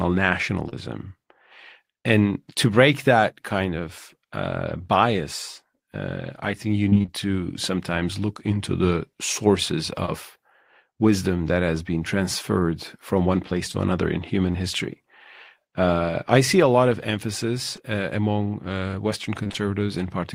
nationalism. And to break that kind of uh, bias, uh, I think you need to sometimes look into the sources of wisdom that has been transferred from one place to another in human history. Uh, I see a lot of emphasis uh, among uh, Western conservatives, in particular